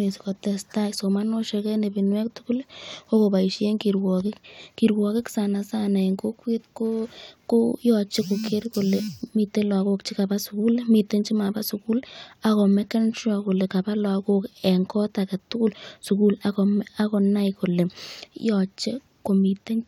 sikotestai somanoshek en ibinwek tukul ko koboishen kirwokik, kirwokik sana sana en kokwet ko yoche kokeer kole miten lokok chekaba sukul miten chemabaa sukul ak komeken sure kolee kabaa lokok en kot aketukul sukul akonai kole yoche komiten